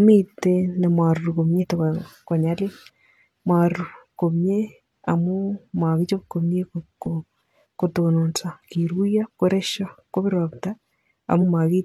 komitei nemaruur komnye toko nyalil, maruur komnye amun makichop komnye kotununso, kiruiyo koresio, kopir ropta amun